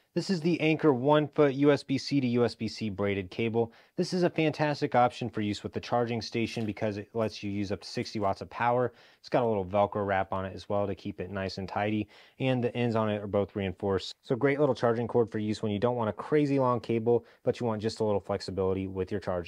This is the Anker 1-foot USB-C to USB-C braided cable. This is a fantastic option for use with the charging station because it lets you use up to 60 watts of power. It's got a little Velcro wrap on it as well to keep it nice and tidy, and the ends on it are both reinforced. So great little charging cord for use when you don't want a crazy long cable, but you want just a little flexibility with your charging.